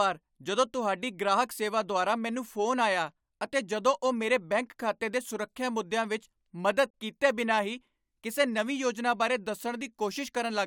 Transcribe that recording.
ਵਾਰ ਜਦੋਂ ਤੁਹਾਡੀ ਗ੍ਰਾਹਕ ਸੇਵਾ ਦੁਆਰਾ ਮੈਨੂੰ ਫੋਨ ਆਇਆ ਅਤੇ ਜਦੋਂ ਉਹ ਮੇਰੇ ਬੈਂਕ ਖਾਤੇ ਦੇ ਸੁਰੱਖਿਆ ਮੁੱਦੀਆਂ ਵਿੱਚ ਮਦਦ ਕੀਤੇ ਬਿਨਾਂ ਹੀ ਕਿਸੇ ਨਵੀਂ ਯੋਜਨਾ ਬਾਰੇ ਦੱਸਣ ਦੀ ਕੋਸ਼ਿਸ਼ ਕਰਨ